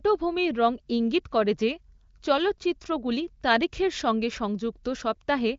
পটভূমির রং ঈঙ্গিত করে যে চলচ্চিত্রগুলি তারিখের সঙ্গে সংযুক্ত সপ্তাহে